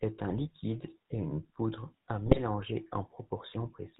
est un liquide et une poudre à mélanger en proportions précises.